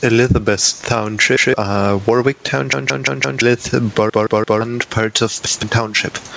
Elizabeth Township, Warwick Township, Lititz Borough, and parts of Penn Township.